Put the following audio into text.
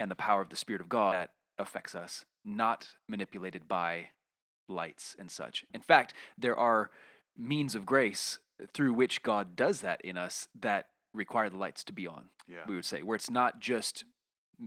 and the power of the spirit of god that affects us not manipulated by lights and such in fact there are means of grace through which god does that in us that require the lights to be on yeah. we would say where it's not just